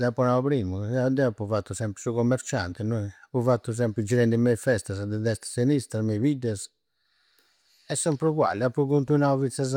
D'appu nau primmu, deu appu fattu sempri su commerccianti, no è. Appu fattu sempri girendi mei festasa a destra e a sinistra, mei biddasa. È sempri ugualli. Appu continuau